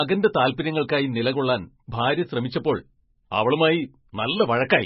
മകന്റെ താൽപ്പര്യങ്ങൾക്കായി നിലകൊള്ളാൻ ഭാര്യ ശ്രമിച്ചപ്പോൾ അവളുമായി നല്ല വഴക്കായി.